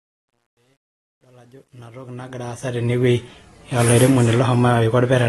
naa Ina pee idol ajo, Ina toki nagira aasa tene wueji, olairemoni loshomo Aiko ilperera